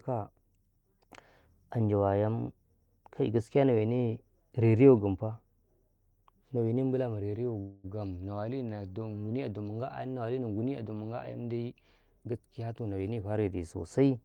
walika jyowo ayenmu kai gaskiya na weno reriyau gamfaa nawene mula ma reriyau gam nawalukai na guni a domma nga ayam, nanguni adaom ma nga ayam gaskiya to na wene tukau reriyau gam sosai